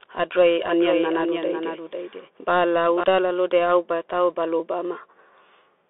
Hadrai anian nanadu daidiai. Bala uda lalodiai au batahu balou baoma.